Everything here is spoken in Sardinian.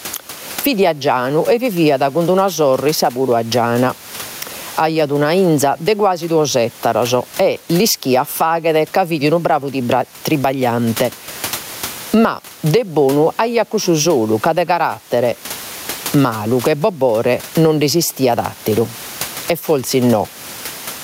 Fit ajanu e viviat cun d'una sorre issa puru. Aiat una ‘inza de quasi duos ettaros e l'ischiat faghere, ca fit unu bravu tribagliante ma de bonu aiat cussu solu, ca de carattere malu che Bobore no nd'esistiat atteru, e forsis no,